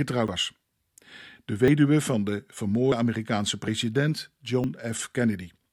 getrouwd was. De weduwe van de vermoorde Amerikaanse president John F. Kennedy.